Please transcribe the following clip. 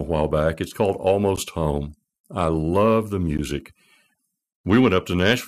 a while back. It's called Almost Home. I love the music. We went up to Nashville